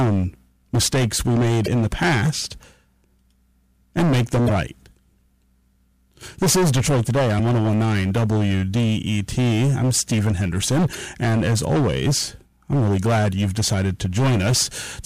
down mistakes we made in the past and make them right. This is Detroit Today on 1019 WDET. I'm Stephen Henderson, and as always, I'm really glad you've decided to join us.